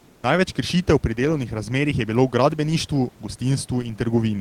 Največ kršitev pri delovnih razmerjih je bilo v gradbeništvu, gostinstvu in trgovini.